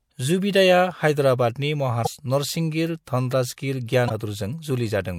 जुबिदाया हायद्राबादनि महाराज नरसिंगिर धनराजगीर ज्ञान बाहादुरजों जुलि जादोंमोन।